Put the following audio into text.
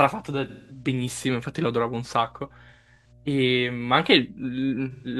strafatto da benissimo, infatti lo adoravo un sacco. E, ma anche l-